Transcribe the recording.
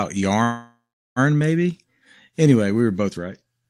yarn, maybe. Anyway, we were both right.